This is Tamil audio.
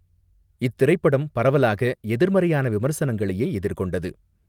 இத்திரைப்படம் பரவலாகஎதிர்மறையான விமர்சங்களையே எதிர்கொண்டது.